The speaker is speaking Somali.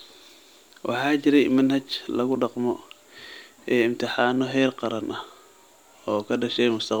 Waxaa jiray manhaj lagu dhaqmo, iyo imtixaano heer qaran ah oo ka dhashay